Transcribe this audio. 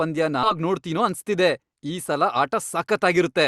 ಪಂದ್ಯನ ಯಾವಾಗ್ ನೋಡ್ತೀನೋ ಅನ್ಸ್ತಿದೆ! ಈ ಸಲ ಆಟ ಸಖತ್ತಾಗಿರತ್ತೆ!